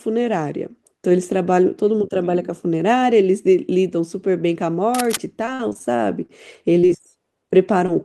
funerária. Então eles trabalham, todo mundo trabalha com a funerária, eles de- lidam super bem com a morte e tal, sabe? Eles preparam o